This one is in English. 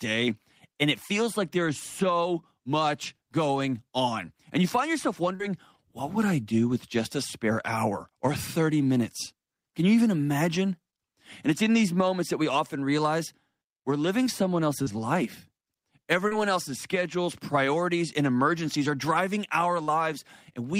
day and it feels like there is so much going on? And you find yourself wondering, what would I do with just a spare hour or 30 minutes? Can you even imagine? And it's in these moments that we often realize we're living someone else's life. Everyone else's schedules, priorities, and emergencies are driving our lives, and we